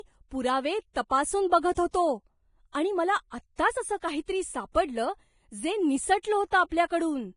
पुरावे तपासून बघत होतो आणि मला आत्ताच असं काहीतरी सापडलं जे निसटलं होतं आपल्याकडून!